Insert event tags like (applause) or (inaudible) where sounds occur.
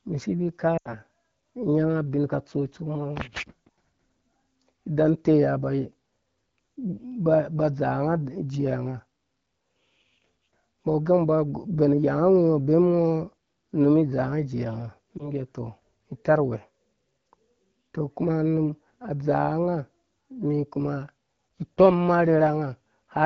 umum isi ibvui ikara inuanga abin akatso itsuku na angurimum (noise) idan uteya ba adzaango ijeeanga umbɔ agɛ ungo uba ubenu uyanga angwingo ubemungo unum hi idzaanga ijeeanga umum nggɛ tɔ umum itarwɛɛ tɔ kuma unum adzaango mi kuma ikom arherhanga har